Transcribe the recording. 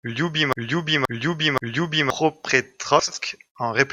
Dnipropetrovsk, en République